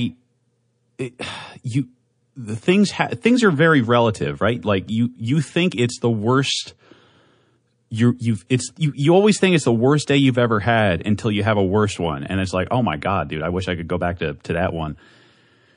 it, you the things ha- things are very relative, right? Like you you think it's the worst you you've it's you, you always think it's the worst day you've ever had until you have a worse one and it's like oh my god dude i wish i could go back to to that one